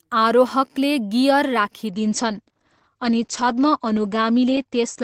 आरोहकले gear राखिदिन्छन् अनि छद्म अनुगामीले त्यसलाई